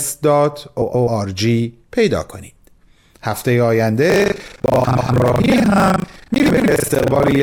persianbms.org پیدا کنید هفته آینده با همراهی هم میریم به استقبال یک